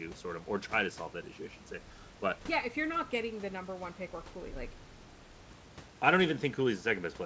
sort of, or try to solve that issue, I should say. But yeah, if you're not getting the number one pick or Cooley, like I don't even think Cooley's the second best